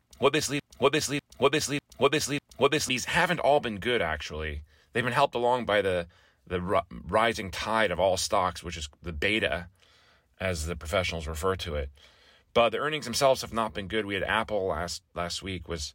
these haven't all been good, actually. They've been helped along by the, the r- rising tide of all stocks, which is the beta, as the professionals refer to it. But the earnings themselves have not been good. We had Apple last last week was